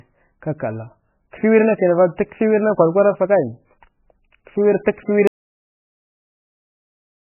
kaka alaa kfi wirinne kinan fa tag fki wirinne kwaraki kwaragh fa kai tag kfi wirrinna